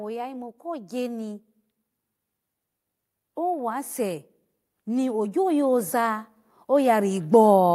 yayi mu ko gyoni owase ni ogyo yoza oyarigbo